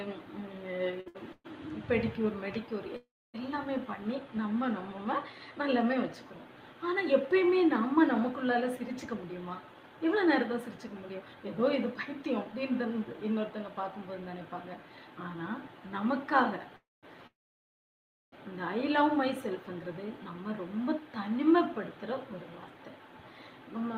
pedicure மெடிக்யூர் எல்லாமே பண்ணி நம்ம நம்ம நல்லாமே வச்சுக்கிறோம் ஆனால் எப்பயுமே நம்ம நமக்குள்ளால் சிரிச்சுக்க முடியுமா இவ்வளோ நேரம் தான் சிரிச்சுக்க முடியும் ஏதோ இது பைத்தியம் அப்படின்னு இன்னொருத்தங்க பார்க்கும்போது நினைப்பாங்க ஆனால் நமக்காக இந்த ஐ லவ் மை செல்ஃப்ன்றது நம்ம ரொம்ப தனிமைப்படுத்துகிற ஒரு வார்த்தை நம்ம